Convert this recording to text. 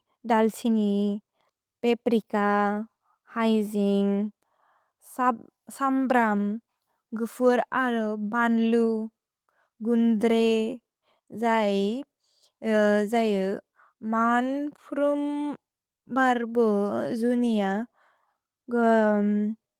दल्सिन्, पेप्रिक, हैज्न्ग्, सम्ब्रम्, गुफ्र् अरो बन्लु, गुन्द्रे, स्न्ग्न्य्ब् ब्ह्य् ज्य् म्न् फ्रुम् बर्बो ज्न्अ,